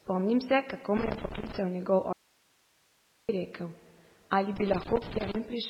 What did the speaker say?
Spomnim se, kako me je poklical njegov rekel: 'Ali bi lahko Klemen